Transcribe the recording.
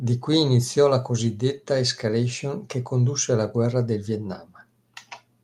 Di qui iniziò la cosiddetta "Escalation" che condusse alla Guerra del Vietnam.